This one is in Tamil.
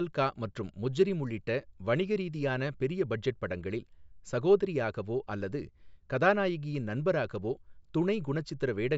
தெஹல்கா மற்றும் முஜ்ரிம் உள்ளிட்ட வணிக ரீதியான பெரிய பட்ஜெட் படங்களில் சகோதரியாகவோ அல்லது கதாநாயகியின் நண்பராகவோ துணை குணச்சித்திர